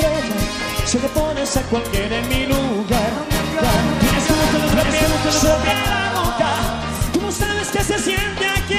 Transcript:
estrellas Si te pones a cualquiera en mi lugar es justo otra piel sobre la boca Tú sabes que se siente aquí